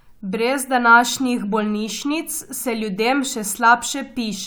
Brez današnjih bolnišnic se ljudem še slabše piše.